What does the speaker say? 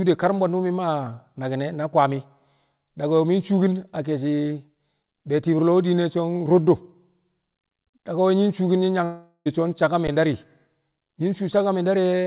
kar bwe̱ndi̱ mi̱ maa naki̱n ne̱ na Kwami daga we̱ mi̱ nshu̱u̱ki̱n a ke̱e̱shi̱ be ti̱i̱bi̱r lo̱o̱ wu̱ diin e so̱ Nroddo a nyi̱ shu̱u̱ki̱n nyi̱ yang so̱ Nchakamindari nyi̱ shu̱u̱ Chakamindari e